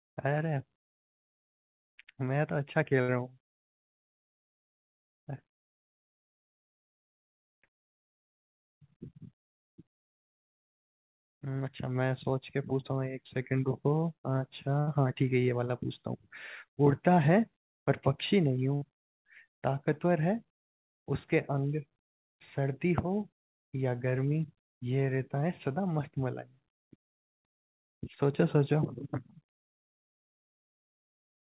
अरे मैं तो अच्छा खेल रहा हूँ हम्म, अच्छा मैं सोच के पूछता हूँ एक सेकंड रुको अच्छा हाँ ठीक है ये वाला पूछता हूँ उड़ता है पर पक्षी नहीं हूँ ताकतवर है उसके अंग सर्दी हो या गर्मी ये रहता है सदा मस्त मलाई सोचो सोचो